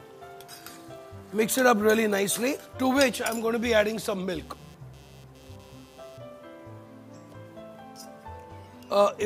Mix it up really nicely. To which I'm going to be adding some milk. uh,